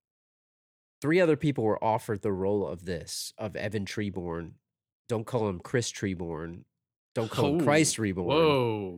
three other people were offered the role of this, of Evan Treborn. Don't call him Chris Treborn. Don't call him oh, Christ Reborn. Whoa.